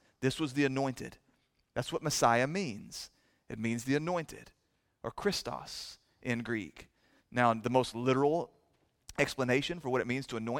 This was the anointed. That's what Messiah means. It means the anointed, or Christos in Greek. Now, the most literal explanation for what it means to anoint